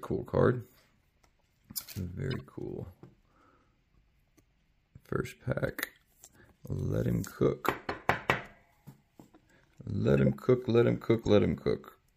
cool card. Very cool. First pack. Let him cook. Let him cook, let him cook, let him cook.